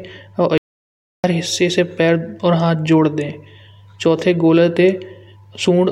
हर हिस्से से पैर और हाथ जोड़ दें। चौथे गोले से सोंड